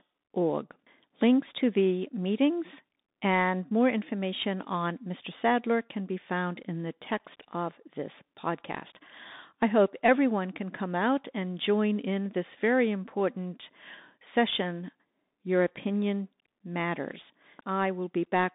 Links to the meetings and more information on Mr. Sadler can be found in the text of this podcast. I hope everyone can come out and join in this very important session, Your Opinion Matters. I will be back